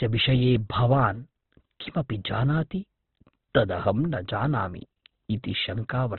विषये भवान् किमपि जानाति तदहं न जानामि इति शङ्का